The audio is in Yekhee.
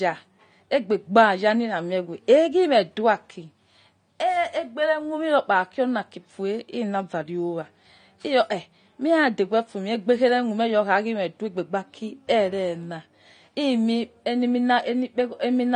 aya. aigbe aiya lera mie ghue aigbe duaki aigberekh ume lor ro okpara quolaki fue lnaiare owa lyo eh mai degwe fumeya since ighi me du oigbe gbaki ere ha. lmie anemina